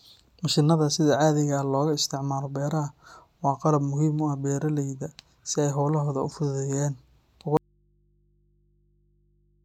Mashiinnada sida caadiga ah looga isticmaalo beeraha waa qalab muhiim u ah beeraleyda si ay hawlahooda u fududeeyaan ugana